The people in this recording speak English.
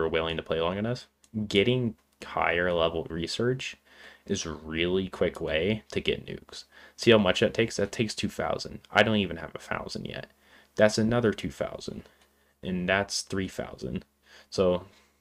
are willing to play long enough, getting higher level research is really quick way to get nukes. See how much that takes? That takes 2,000. I don't even have a 1,000 yet. That's another 2,000. And that's 3,000. So